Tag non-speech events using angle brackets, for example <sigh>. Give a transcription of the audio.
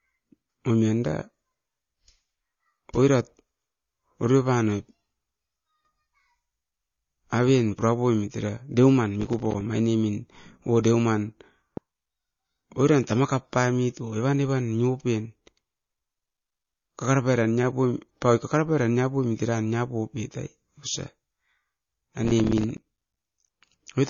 momion da <noise> oirat orio pan oit, avien purapoimit era deuman miku pauam ainemin o deoman. Oiran tamaka paimit o evan evan miupin, kakara pairan niakoin pai kakara pairan nia poimit era nia poupit ai, osa. Ainemin oit